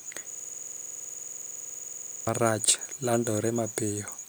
marach landore mapiyo.